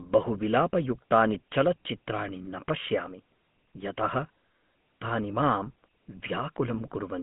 बहुविलापयुक्तानि चलच्चित्राणि न पश्यामि, यतः तानि मां व्याकुलं कुर्वन्ति।